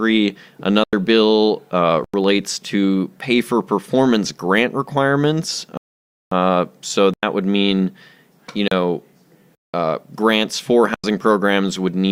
Another bill uh, relates to pay for performance grant requirements. Uh, so that would mean, you know, uh, grants for housing programs would need